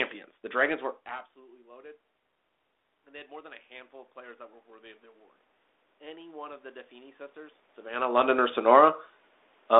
champions, the Dragons were absolutely loaded, and they had more than a handful of players that were worthy of the award. Any one of the Defini sisters, Savannah, London, or Sonora,